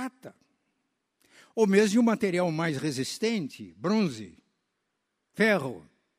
prata, ou mesmo de um material mais resistente, bronze, ferro,